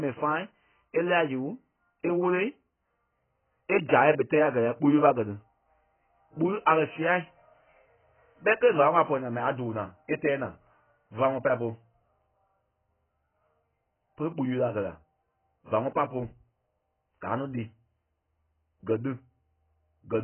mɛi fãâi e lɛ́ɛ la zu e woloi e zaa yɛ berei tɛ́ɛ a gɛ́ la kpuu fa gɛ ti. Kpuu a kɛ̀ sia ɓɛ kélee ŋ̀áloŋ a pɔri naa ma a dóo naa e tɛɛ naa fé pai ŋɔnɔ pâi polu. Bere kpuu a gɛ́ la. Va ŋɔnɔ pai polu gaa nɔ lii, gɛ lí, gɛ